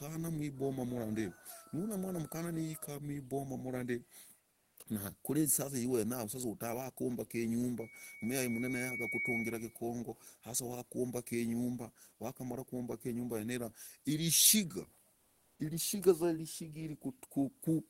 nulla mwana mukana yikaa muboma ndi kuri iwe ndi wakumbaka inyumba yikaa muboma ndi kuri iwe ndi wakumbaka inyumba muyai munena akutungire kikongo wakamara kuumbaka inyumba ira. irishiga ku moshi